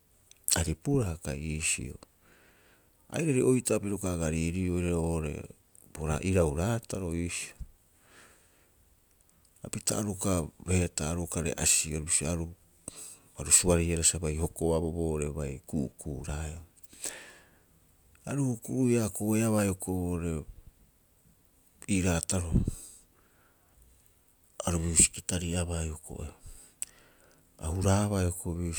Aripu raata iisio. Airari oitaa piro uka aga riiriiu oirare oo'ore pora irau raataro iisii. Hapita aru uka heetaa, aru uka re'asie bisio, aru- aru suariihara sa bai hokoaboo boo'ore bai ku'uku'uraeea. Aru hukuia a koeabaa hioko'i oo'ore ii raataro, aru miusiki tari'abaa hioko'i a huraabaa hioko'i